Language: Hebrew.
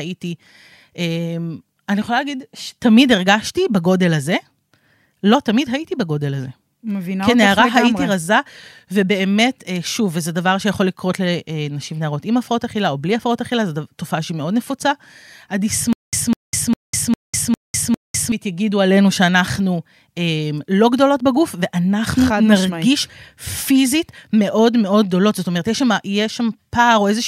כשהייתי... אה, אני יכולה להגיד שתמיד הרגשתי בגודל הזה, לא תמיד הייתי בגודל הזה. מבינה כן, אותך לגמרי. כנערה הייתי רזה, ובאמת, אה, שוב, וזה דבר שיכול לקרות לנשים נערות עם הפרעות אכילה או בלי הפרעות אכילה, זו תופעה שהיא מאוד נפוצה. הדיסמורפיה יגידו עלינו שאנחנו אמ, לא גדולות בגוף, ואנחנו נרגיש משמעית. פיזית מאוד מאוד גדולות. זאת אומרת, יש שם, יש שם פער או איזשהו